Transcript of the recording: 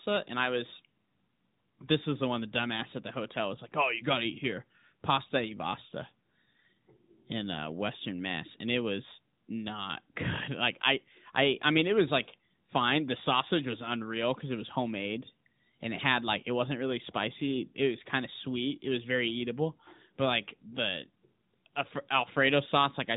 and I was this was the one the dumbass at the hotel was like, "Oh, you gotta eat here, pasta e basta," in uh, Western Mass, and it was not good. Like I, I, I mean, it was like fine. The sausage was unreal because it was homemade, and it had like it wasn't really spicy. It was kind of sweet. It was very eatable, but like the Alfredo sauce, like I